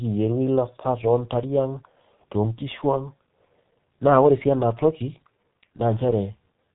nekiyieru eilata toontariang', toonkishwang'. Naa ore sii enatoki naa nchere